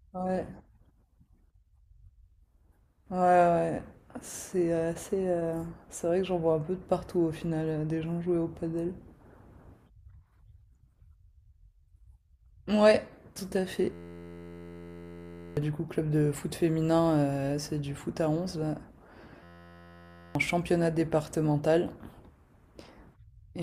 Ouais, ouais, ouais. C'est assez. euh, C'est vrai que j'en vois un peu de partout au final, euh, des gens jouer au paddle. Ouais, tout à fait. du coup, club de foot féminin, euh, c'est du foot à 11. en championnat départemental et